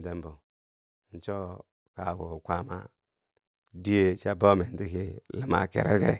nyomten bo cho kakuko kwaama, diye cha bomenti ki, luma kereke,